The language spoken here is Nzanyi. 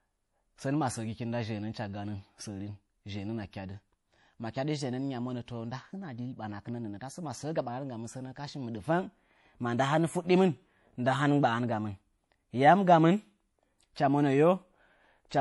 sən masə gikin nda zheənən hɨcha ganən sərin. zhə'ənəna kyadɨ. Ma kyadɨ zheənən, hɨnya monə nda hɨn a di ɓanakɨnə nəə, təsə ayam ɓanagamɨn sənə nə'ə kashi mɨɗfəng ma nda hɨn fuɗɗimɨn, nda hɨn mgb'an gamin. Yam gamɨn, hɨcha monə yo, hɨcha